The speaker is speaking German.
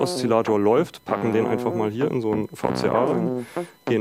Modulationsoszillator läuft, packen den einfach mal hier in so ein VCA rein, gehen